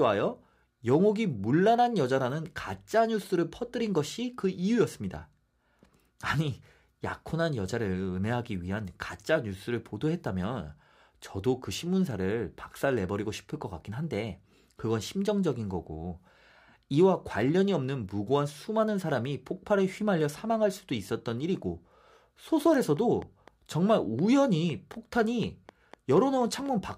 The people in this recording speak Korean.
날조하여 영옥이 물란한 여자라는 가짜 뉴스를 퍼뜨린 것이 그 이유였습니다. 아니, 약혼한 여자를 은혜하기 위한 가짜 뉴스를 보도했다면 저도 그 신문사를 박살 내버리고 싶을 것 같긴 한데 그건 심정적인 거고 이와 관련이 없는 무고한 수많은 사람이 폭발에 휘말려 사망할 수도 있었던 일이고 소설에서도 정말 우연히 폭탄이 열어놓은 창문